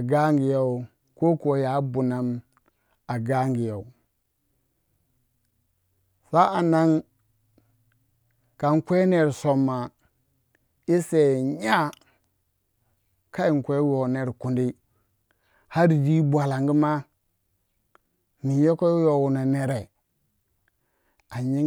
ko ya bunam yau kon kwe ner soma yi sei wu nya ln kwe woh ner kundi har dwi bu bwalangi mah yokoh yoh wuna nere a nyinga